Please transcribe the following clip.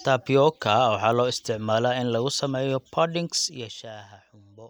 Tapioca waxaa loo isticmaalaa in lagu sameeyo puddings iyo shaaha xumbo.